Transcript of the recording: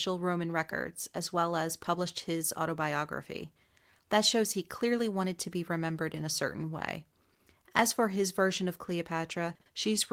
Roman records, as well as published his autobiography. That shows he clearly wanted to be remembered in a certain way. As for his version of Cleopatra, she's